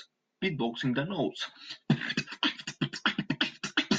"beatboxing the notes".